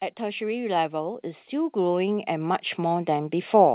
at tertiary level it's still growing and much more than before